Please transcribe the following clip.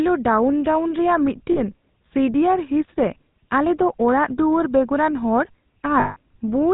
downtown ᱨᱮᱭᱟᱜ ᱢᱤᱫᱴᱟᱝ ᱥᱤᱰᱤᱭᱟᱨ ᱦᱤᱸᱥᱨᱮ ᱟᱞᱮᱫᱚ ᱚᱲᱟᱜᱼᱫᱩᱣᱟᱹᱨ ᱵᱮᱜᱚᱨᱟᱱ ᱦᱚᱲ ᱟᱨ ᱵᱩᱞ